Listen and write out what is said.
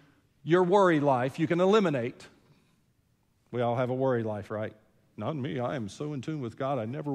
your worry life, you can eliminate. We all have a worry life, right? Not me. I am so in tune with God. I never